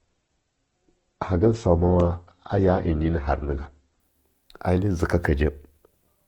hagan saumawa ya en nyi na har nega, aininin zeka kajem,